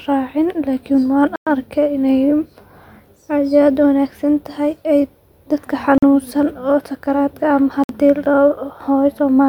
racin lakin wan arke in aad iyo aad u wanagsantahay ee dadka xanunsan ama sakaradka ah ama hadi ladaho hooyo